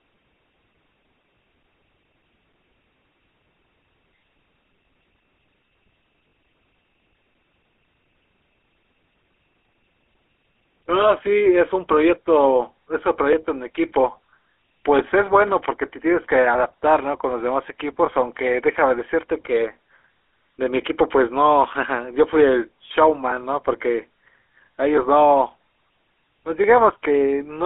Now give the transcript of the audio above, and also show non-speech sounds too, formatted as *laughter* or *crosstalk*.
Ah, sí, es un proyecto, es un proyecto en equipo. Pues es bueno porque te tienes que adaptar, ¿no? Con los demás equipos, aunque déjame decirte que de mi equipo, pues no, *laughs* yo fui el showman, ¿no? Porque a ellos no, pues digamos que